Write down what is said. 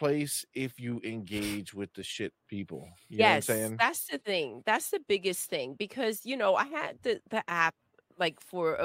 place if you engage with the shit people. You yes, that's the thing. That's the biggest thing because you know I had the the app like for a